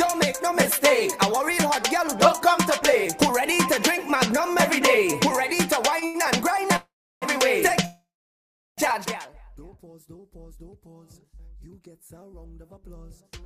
Don't make no mistake. I Our real hot don't come to play. Who ready to drink Magnum every day? Who ready to wine and grind every way? Take charge, gal. Don't pause, don't pause, don't pause. You get a round of applause.